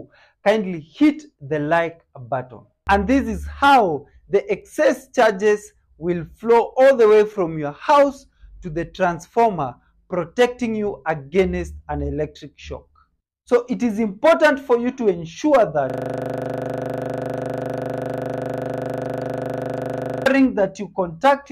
kindly hit the like button. And this is how the excess charges will flow all the way from your house to the transformer, protecting you against an electric shock. So it is important for you to ensure that ensuring that you contact